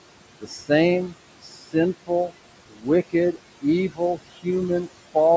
The same sinful, wicked, evil, human, fallen